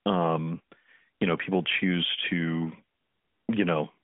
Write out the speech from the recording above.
um, you know people choose to you know